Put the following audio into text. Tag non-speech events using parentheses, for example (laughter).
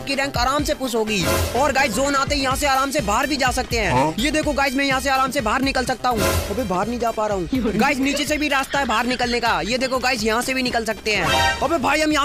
आपकी रैंक आराम से पुश होगी और गाइज जोन आते यहाँ से आराम से बाहर भी जा सकते हैं हाँ। ये देखो गाइज मैं यहाँ से आराम से बाहर निकल सकता हूँ अभी बाहर नहीं जा पा रहा हूँ गाइज (laughs) नीचे से भी रास्ता है बाहर निकलने का ये देखो गाइज यहाँ से भी निकल सकते हैं अबे भाई हम यहाँ